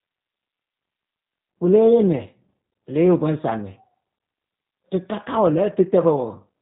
wɨ lée yee nɛ? pɨ lée yee wɨ pɨŋ saŋ nɛ? rɨ kakawǝ lǝ̌ ǝtɨtǝpǝ wɔɔ,